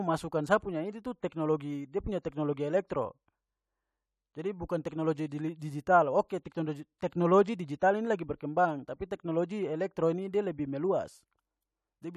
masukkan sa punya itu tu teknologi- da punya teknologi elektro. Jadi bukan teknologi dili-digital. Oke, teknologi digital ini lagi berkembang tapi teknologi elektro ini dia lebih meluas. De